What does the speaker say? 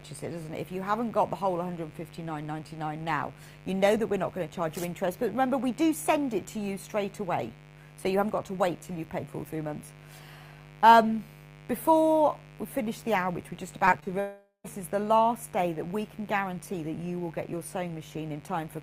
it, isn't it? If you haven't got the whole 159.99 now, you know that we're not going to charge you interest. But remember, we do send it to you straight away. So you haven't got to wait till you've paid for three months. Um, before we finish the hour, which we're just about to, this is the last day that we can guarantee that you will get your sewing machine in time for